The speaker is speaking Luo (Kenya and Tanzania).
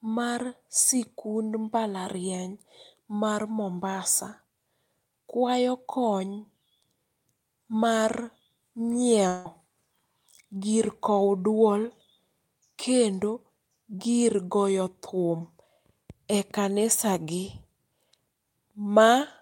mar sikund mbalariany mar Mombasa kwayo kony mar nyiewo gir kowo duo kendo gir goyo thum ekanisagi ma